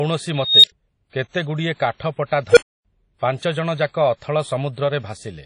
କୌଣସି କେତେଗୁଡ଼ିଏ କାଠପଟା ପାଞ୍ଚଜଣଯାକ ଅଥଳ ସମୁଦ୍ରରେ ଭାସିଲେ ।